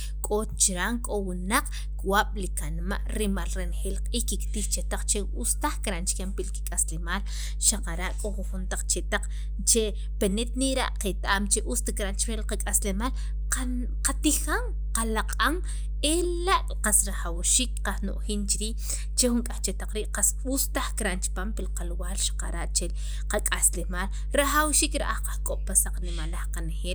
k'o chiran k'o wunaq kiwab' li kanma' rimal renejeel q'iij kiktij chetaq che us taj kira'an chikyan pi kik'aslemaal xaqara' k'o jujon taq chetaq che pini't nera' qet- am ust kira'an chiran qak'aslemaal qatijan qalq'an ela' qas rajawxiik kajno'jin chi riij che jun k'aj chetaq ri us taj chipaam pil qawalwaal xaqara' chel qak'aslemaal rajawxiik ra'aj kajk'ob' pi saq